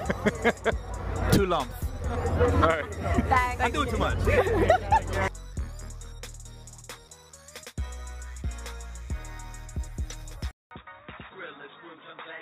Two lumps. All right. Thanks. I do too much. the Scrooge, I'm glad